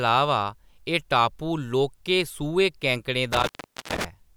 अलावा, एह्‌‌ टापू लौह्‌‌‌के सूहे केकड़ें ऐ।